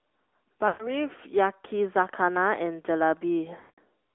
Barfi Yakizakana and Jalebi